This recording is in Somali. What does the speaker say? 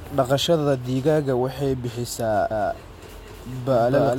Dhaqashada digaaga waxay bixisaa baalal